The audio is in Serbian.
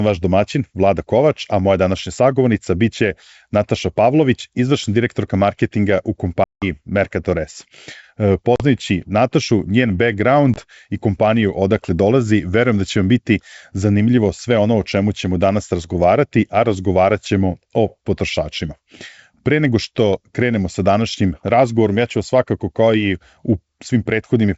vaš domaćin, Vlada Kovač, a moja današnja sagovornica biće Nataša Pavlović, izvršna direktorka marketinga u kompaniji Mercator S. E, poznajući Natašu, njen background i kompaniju odakle dolazi, verujem da će vam biti zanimljivo sve ono o čemu ćemo danas razgovarati, a razgovarat ćemo o potrošačima. Uh, Pre nego što krenemo sa današnjim razgovorom, ja ću vas svakako kao i u svim prethodnim